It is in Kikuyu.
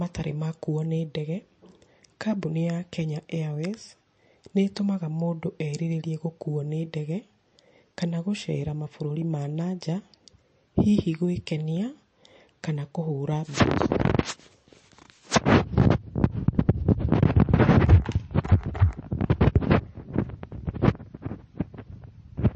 matarĩ makuwo nĩ ndege, kambuni ya Kenya Airways, nĩ ĩtũmaga mũndũ erirĩrie gũkuo nĩ ndege, kana gũcera mabũrũri ma nanja, hihi gwĩkenia, kana kũhũra biacara.